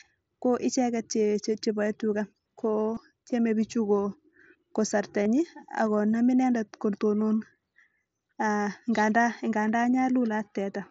ko icheket cheboe tugaa ko tyeme bichu ko kosor tenyi ak Konam inendet kotomon aah ngandan nyalulat teta.